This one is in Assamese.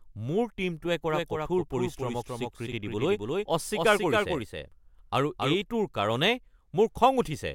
মোৰ টীমটোৱে কৰা কঠোৰ পৰিশ্ৰমক স্বীকৃতি দিবলৈ অস্বীকাৰ কৰিছে আৰু এইটোৰ কাৰণে মোৰ খং উঠিছে।